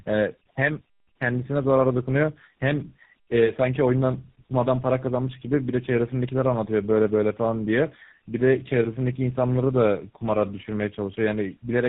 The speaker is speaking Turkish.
Yani hem kendisine zarara dokunuyor hem e, sanki oyundan kumardan para kazanmış gibi bir de çevresindekiler anlatıyor böyle böyle falan diye. Bir de çevresindeki insanları da kumara düşürmeye çalışıyor. Yani bilerek